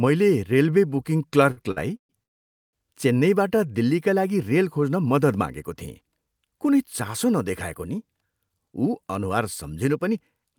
मैले railway booking क्लर्कलाई चेन्नईबाट दिल्लीका लागि रेल खोज्न मद्दत मागेको थिएँ। कुनै चासो नदेखाएको नि। उ अनुहार सम्झिँनु पनि